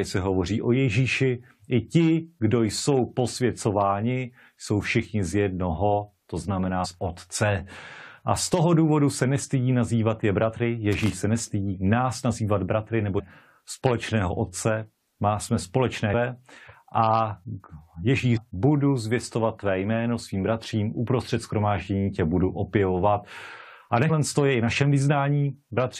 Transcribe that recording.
se hovoří o Ježíši, i ti, kdo jsou posvěcováni, jsou všichni z jednoho, to znamená z Otce. A z toho důvodu se nestydí nazývat je bratry, Ježíš se nestydí nás nazývat bratry, neboť společného Otce, má jsme společné krve a Ježíš budu zvěstovat tvé jméno svým bratřím, uprostřed skromáždění tě budu opěvovat. A nech tohle stojí i našem vyznání, bratři